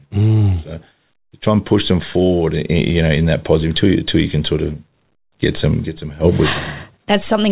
Mm. So try and push them forward, you know, in that positive until you, until you can sort of get some get some help with. Them. That's something